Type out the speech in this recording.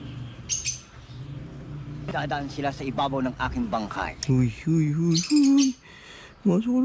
dadaan sila sa ibabaw ng aking bangkay. Uy, uy, uy, uy. Masok